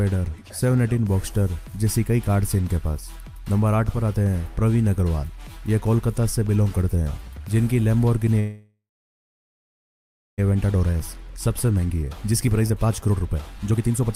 स्पेडर seven eighteen Boxster जैसी कई card से इनके पास नंबर आठ पर आते हैं प्रवीण अग्रवाल ये कोलकाता से बिलोंग करते हैं जिनकी लेम्बोर्गिनी एवेंटा डोरेस सबसे महंगी है जिसकी प्राइस है पांच करोड़ रुपए जो कि 350